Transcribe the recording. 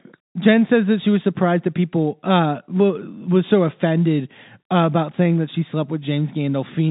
Jen says that she was surprised that people uh w- was so offended uh, about saying that she slept with James Gandolfini,